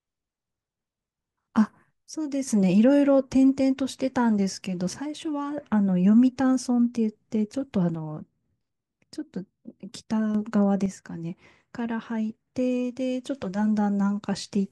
あ、そうですね。いろいろ転々としてたんですけど、最初は、あの、読谷村って言って、ちょっとあの、ちょっと北側ですかね、から入って、で、ちょっとだんだん南下していっ